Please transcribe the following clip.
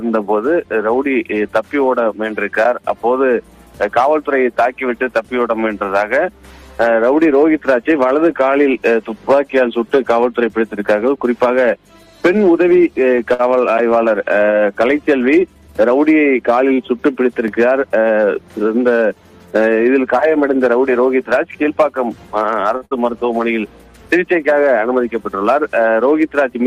இருந்த போது ரவுடி தப்பி ஓட முயன்றிருக்கார் அப்போது காவல்துறையை தாக்கிவிட்டு தப்பி ஓட முயன்றதாக ரவுடி ரோஹித் ராஜை வலது காலில் துப்பாக்கியால் சுட்டு காவல்துறை பிடித்திருக்கார்கள் குறிப்பாக பெண் உதவி காவல் ஆய்வாளர் கலைச்செல்வி ரவுடியை காலில் சுட்டு பிடித்திருக்கிறார் இந்த இதில் காயமடைந்த ரவுடி ரோஹித் ராஜ் கீழ்ப்பாக்கம் அரசு மருத்துவமனையில் சிகிச்சைக்காக அனுமதிக்கப்பட்டுள்ளார் ரோஹித் ராஜ்